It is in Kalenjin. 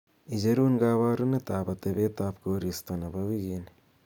icherun koborunet ab atebet ab koristo nepo wigini